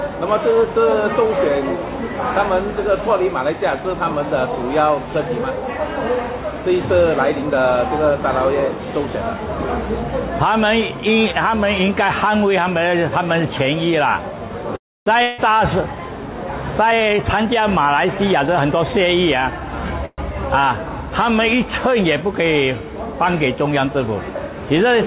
那么这这中选，他们这个脱离马来西亚是他们的主要课题吗？这一次来临的这个沙捞越周选，他们应他们应该捍卫他们他们的权益啦，在大在参加马来西亚的很多协议啊啊，他们一寸也不可以。颁给中央政府。其实